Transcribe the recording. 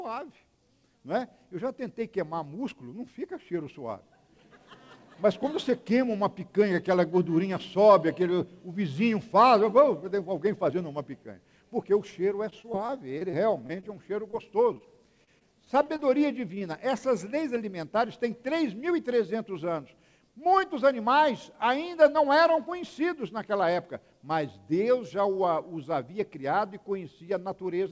suave. Não é? Eu já tentei queimar músculo, não fica cheiro suave. Mas quando você queima uma picanha, aquela gordurinha sobe, aquele, o vizinho faz, alguém fazendo uma picanha. Porque o cheiro é suave, ele realmente é um cheiro gostoso. Sabedoria divina. Essas leis alimentares têm 3.300 anos. Muitos animais ainda não eram conhecidos naquela época, mas Deus já os havia criado e conhecia a natureza